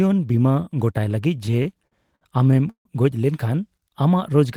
ᱡᱤᱭᱚᱱ ᱵᱤᱢᱟᱹ ᱜᱚᱴᱟᱭ ᱞᱟᱹᱜᱤᱫ ᱡᱮ ᱟᱢᱮᱢ ᱜᱚᱡᱽ ᱞᱮᱱᱠᱷᱟᱱ ᱟᱢᱟᱜ ᱨᱚᱡᱜᱟᱨ